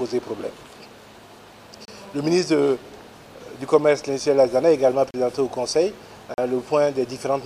poser problème. Le ministre du Commerce, l'ancien Lazana, a également présenté au Conseil euh, le point des différentes